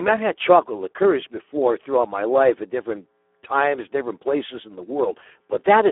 mean, I've had chocolate liqueurs before throughout my life at different times, different places in the world, but that is